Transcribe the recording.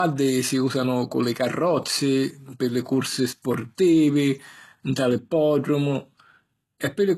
cavaddi si ùsanu cu li carrozzi, pi li cursi spurtivi nta l'ippòdromu, e pi li